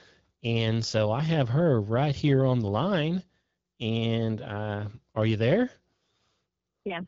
And so I have her right here on the line. And uh, are you there? Yes,